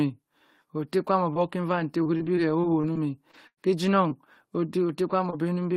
okoojining, otey kwam obainumbi